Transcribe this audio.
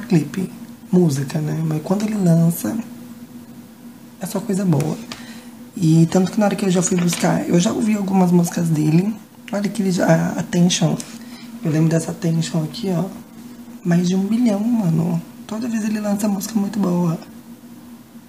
clipe, música, né? Mas quando ele lança, é só coisa boa. E tanto que na hora que eu já fui buscar, eu já ouvi algumas músicas dele. Olha que ele já. A Attention. Eu lembro dessa Attention aqui, ó. Mais de um bilhão, mano. Toda vez ele lança música muito boa.